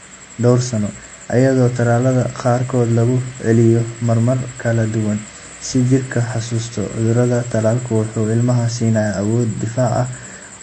dhowr sano, iyadoo tallaalada qaarkood lagu celiyo marar kala duwan si jirka u xasuusto cudurka. Tallaalku wuxuu ilmaha siinayaa awood difaac